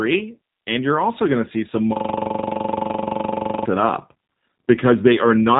and you're also going to see some it up because they are not